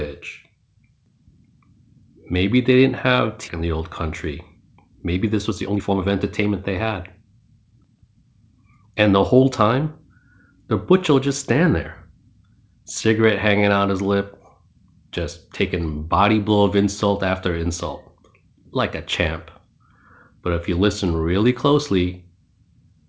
Maybe they didn't have TV in the old country. Maybe this was the only form of entertainment they had. And the whole time, the butch will just stand there, cigarette hanging out his lip, just taking body blow of insult after insult, like a champ. But if you listen really closely,